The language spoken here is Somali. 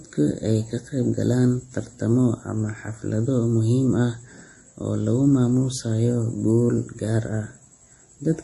dadku ay ka qaybgalaan tartamo ama xaflado muhiim ah oo lagu maamuusayo guul gaar ah. Dadka